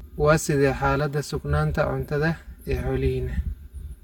Waa sidee xaalada sugnaanta cuntada ee xoolihiina?